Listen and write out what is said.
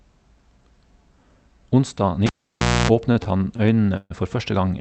Onsdag 19. åpnet han øynene for første gang